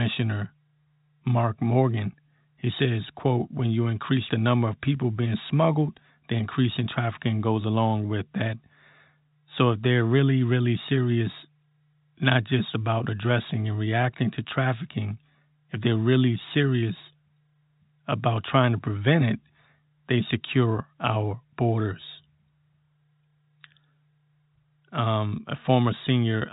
Commissioner Mark Morgan. He says, quote, when you increase the number of people being smuggled, the increase in trafficking goes along with that. So if they're really, really serious, not just about addressing and reacting to trafficking, if they're really serious about trying to prevent it, they secure our borders. Um, a former senior